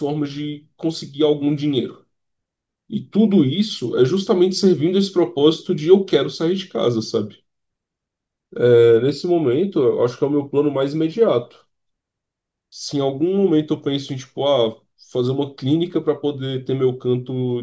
formas de conseguir algum dinheiro. E tudo isso é justamente servindo esse propósito de eu quero sair de casa, sabe? É, nesse momento, eu acho que é o meu plano mais imediato. Se em algum momento eu penso em, tipo, ah, fazer uma clínica para poder ter meu canto